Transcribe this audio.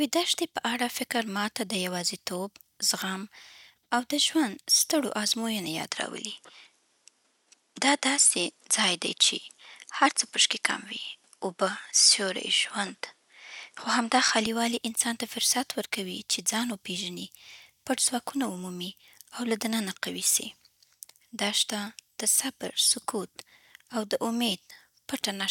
دښته په اړه فکر ما ته د یوازیتوب، زغم، او د ژوند سترو ازموینو یاد راولي. دا داسې ځای دی چې هر څه پشکی کم وي، اوبه، سیوري، ژوند؛ خو همدا خالي والی انسان ته فرصت ورکوي چې ځان وپېژني، پټ ځواکونه ومومي، او له دننه قوي سي. دښته د صبر، سکوت، او د امید پټه